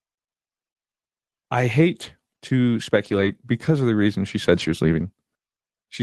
I hate to speculate because of the reason she said she was leaving she